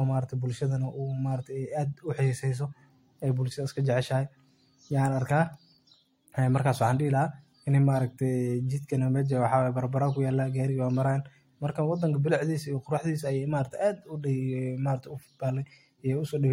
bulshadana maarakte aad uhiseyso ay bulsha iskajeceshahay aan arka, markas waxa dihi lahay ini maarakte jidkana mesha waxa waye barabara kuyalan marka wadanka quruxdisa iyo bilicdisa ayay maarakte aad